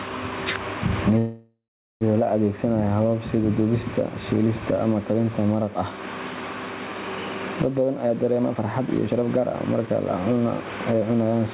iyadoo la adeegsanayo habab sida dubista, shiilista, ama karinta maraq ah. Dad badan ayaa dareema farxad iyo sharaf gaar ah marka ay cunayaan